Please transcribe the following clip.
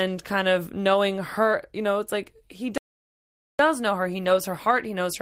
kind of knowing her, you know, it's like he does know her. He knows her heart, he knows her